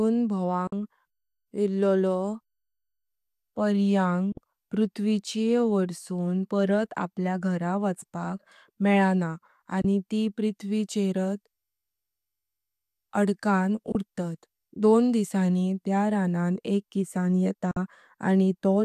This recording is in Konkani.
भोंवग येयल्यो परियां पृथ्वी वोइसून परत आपल्या घरां वचपाक मेलाना आनी ती पृथ्वी च्यातत अदकान उरतात। दोन दिसानी त्या रणान एक किस्सान येता आनी तोह